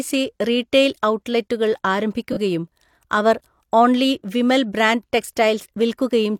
retail ഔട്ട്ലെറ്റുകൾ ആരംഭിക്കുകയും അവർ ഒൺലി വിമൽ ബ്രാൻഡ് ടെക്സ്റ്റൈൽസ് വിൽക്കുകയും